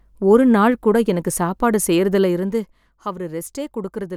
ஒரு நாள் கூட எனக்கு சாப்பாடு செய்றதுல இருந்து அவரு ரெஸ்ட்டே குடுக்கிறது